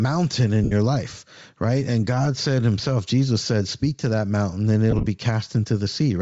mountain in your life, right? And God said Himself, Jesus said, "Speak to that mountain, and it'll be cast into the sea."